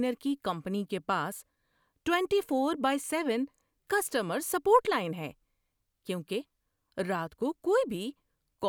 کی کمپنی کے پاس twenty four by seven customer support line ہے کیونکہ رات کو کوئی بھی